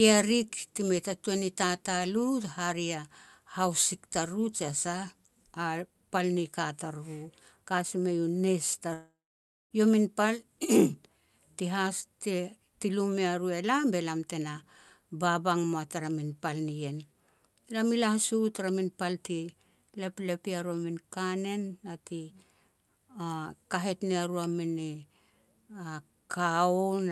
tearik ti mei ta tuan ni tatal u hare a haus sik tariru jia sah a pal ni ka tariru, ka si mei u nes tariru. Eiau min pal ti has ti-ti lui mea ru elam be lam tena babang mua tara min pal nien. Lam i la si u tara min pal ti leplep ia ru a min kanen na ti kahet nia ru a mini kau